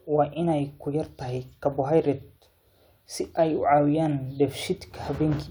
waa in ay ku yar tahay karbohaydraytyadu si ay u caawiyaan dheefshiidka habeenkii.